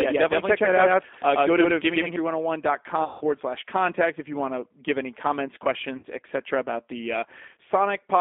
yeah, definitely check that out. Uh, go to gaminghistory101.com forward slash contact if you want to give any comments, questions, etc. about the uh, Sonic